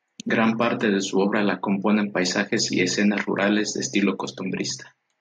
Gran parte de su obra la componen paisajes y escenas rurales de estilo costumbrista.